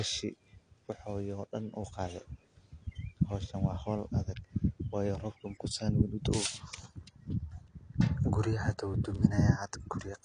waxoodi o daan u qadi howshan wa howl adag wayo robka marku saan uda o guriga xata wu duminaya guriya